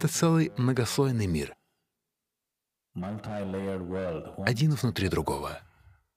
целый многослойный мир, один внутри другого.